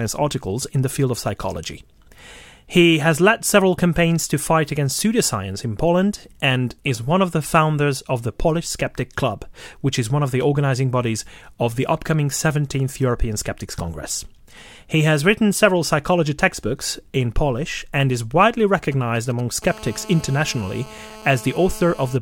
articles in the field of psychology. He has led several campaigns to fight against pseudoscience in Poland and is one of the founders of the Polish Skeptic Club, which is one of the organizing bodies of the upcoming 17th European Skeptics Congress. He has written several psychology textbooks in Polish and is widely recognized among skeptics internationally as the author of the